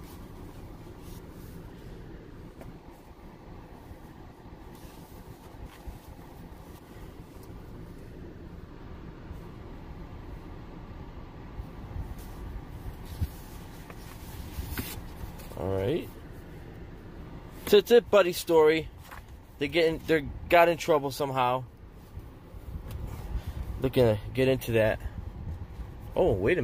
All right. So it's it, buddy. Story. They get in, they got in trouble somehow looking to get into that. Oh, wait a